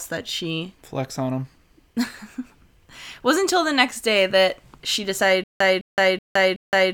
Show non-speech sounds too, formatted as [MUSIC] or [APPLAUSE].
that she flex on him. it [LAUGHS] wasn't until the next day that she decided